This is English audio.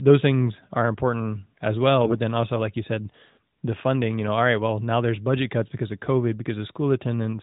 those things are important as well. But then also, like you said, the funding, you know, all right, well, now there's budget cuts because of COVID, because of school attendance.